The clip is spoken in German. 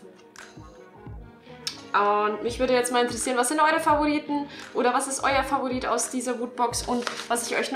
Und mich würde jetzt mal interessieren, was sind eure Favoriten oder was ist euer Favorit aus dieser Woodbox? Und was ich euch